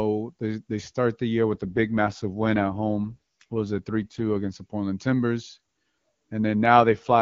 know, they they start the year with a big massive win at home. What was it three two against the Portland Timbers? and then now they